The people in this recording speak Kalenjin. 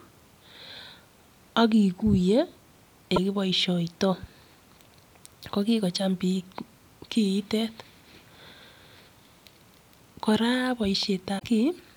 ak iguiye kiboishoitoi. Ko kikocham biik kiitok. kora boishetab kii